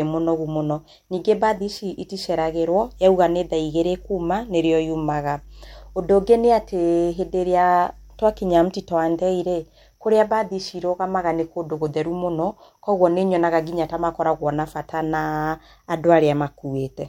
mũnogu mũno, ningĩ mbathi ici iticeragĩrwo, yauga nĩ thaa igĩrĩ ĩkuma nĩrĩo yumaga, ũndũ ũngĩ nĩ atĩ hĩndĩ ĩrĩa twakinya Mũtitũ wa Ndei rĩ kũrĩa mbathi ici irũgamaga nĩ kũndũ gũtheru mũno kwoguo nĩ nyonaga nginya ta makoragwo na bata naaa andũ arĩa makuĩte.